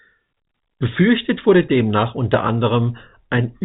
Befürchtet wurde demnach unter anderem ein